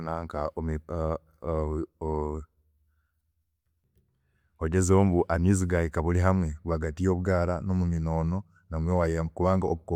naka ogyezeho kureeba ahagati yebyaara hamwe nahagati yebinoono hakuba obukooko